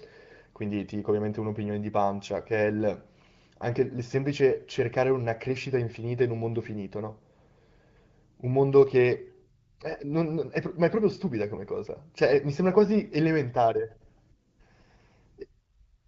quindi ti dico ovviamente un'opinione di pancia, che è il- anche il semplice cercare una crescita infinita in un mondo finito, no? Un mondo che... eh, non- non- è pro- ma è proprio stupida come cosa. Cioè, mi sembra quasi elementare.